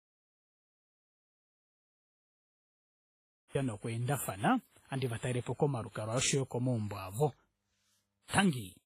nokweendafana handi vatalelepo komalukalwa oshoyo komaumbo avo tangi